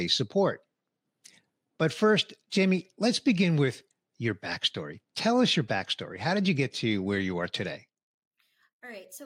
they support. But first, Jamie, let's begin with your backstory. Tell us your backstory. How did you get to where you are today? All right. So,